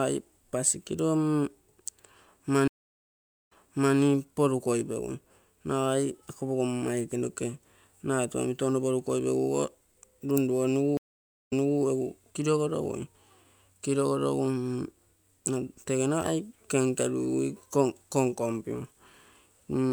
nagai pasikiro mm mani porukoipegui. Nagai ako pogomma aike noke natu omi touno porukoipegu tunrugonigu gu kirogorogui. Kirogorogu tege nagai kenkerugigui kon-konpinko mm,